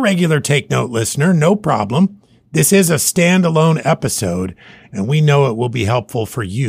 regular Take Note listener, no problem. This is a standalone episode, and we know it will be helpful for you